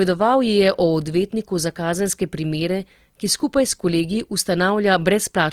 Pripovedoval ji je o odvetniku za kazenske primere, ki skupaj s kolegi ustanavlja brezplačno